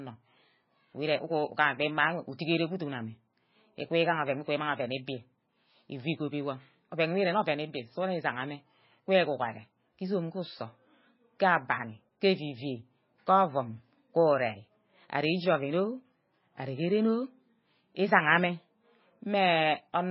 onor ugaha gba ima-wor idi-gure udun ame, iqui-qui imang oven igbi ifu gobi wor, oven wor irene oven igbi sughuren ngi shiga ame wune-guhure ke izome ke usor ga abanni, ke evivia, ke ovum, ke ure, ari eshi oven oh, arear ke ren oh isaghame, mme onoh